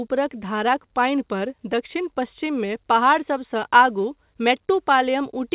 ऊपरक धाराक पानि पर दक्षिण पश्चिममे पहाड़सबसँ आगू मेट्टुपालयम ऊटी